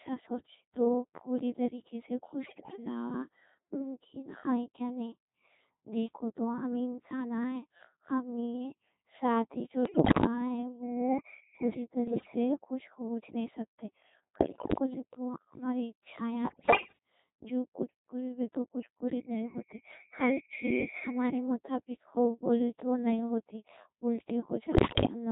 ایسا سوچو تو پورے طریقے سے خوش رہنا ممکن ہے کیا؟ نہیں۔ دیکھو تو ہم انسان ہیں۔ ہمنا ساتھے جو لوگ ہیں وہ پورے طریقے سے خوش ہو نہیں سکتے۔ کائیں کوں بولے تو ہماری اچھائیاں رہتی ہیں۔ جو کچھ پوری ہو تو کچھ پوری نہیں ہوتے۔ ہر چیز ہمارے مطابق ہو بولے تو نہیں ہوتی۔ الٹے ہو جاتے، ہمنا